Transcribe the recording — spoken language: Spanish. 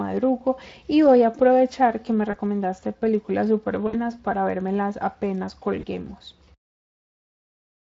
madrugo y voy a aprovechar que me recomendaste películas súper buenas para vérmelas apenas colguemos.